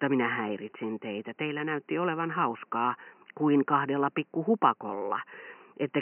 minä häiritsin teitä. Teillä näytti olevan hauskaa, kuin kahdella pikkuhupakolla, ettekä